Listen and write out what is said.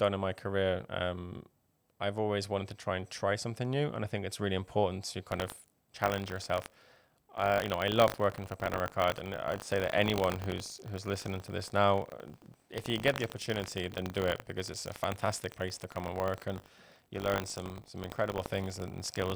done in my career, um, I've always wanted to try and try something new, and I think it's really important to kind of challenge yourself you know, I loved working for Pernod Ricard, and I'd say that anyone who's who's listening to this now, uh, if you get the opportunity, then do it because it's a fantastic place to come and work, and you learn some some incredible things and skills